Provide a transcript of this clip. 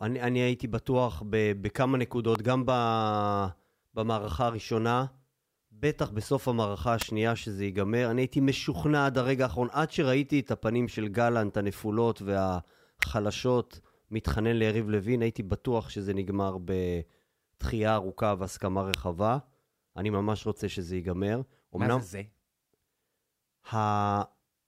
אני, אני הייתי בטוח ב, בכמה נקודות, גם ב, במערכה הראשונה, בטח בסוף המערכה השנייה שזה ייגמר. אני הייתי משוכנע עד הרגע האחרון, עד שראיתי את הפנים של גלנט הנפולות והחלשות מתחנן ליריב לוין, הייתי בטוח שזה נגמר בתחייה ארוכה והסכמה רחבה. אני ממש רוצה שזה ייגמר. מה אומנם... זה זה?